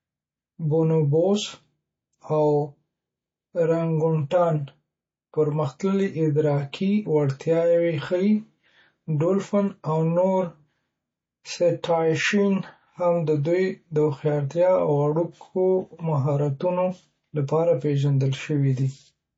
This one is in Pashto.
بونوبوس او رنګوټان پرمختللي ادراکي وړتیاوې ښیې. ډولفن او نور سیټاشین هم د دوی د هوښیارتیا او اړیکو مهارتونو لپاره پیژندل شوي دي.